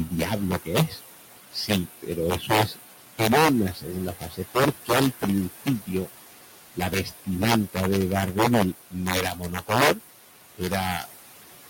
diablo que es. Sí, pero eso es en una segunda fase, porque al principio la vestimenta de Daredevil no era monocolor, era